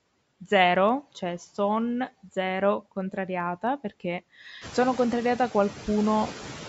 0, cioè son zero contrariata perché sono contrariata a qualcuno